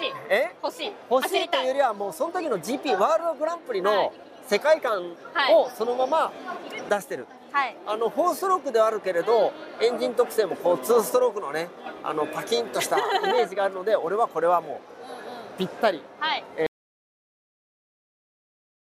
いえ欲しい欲しいというよりはもうその時の GP ワールドグランプリの世界観をそのまま出してる、はいはい、あの4ストロークではあるけれどエンジン特性もこう2ストロークのねあのパキンとしたイメージがあるので俺はこれはもうぴったり、はい、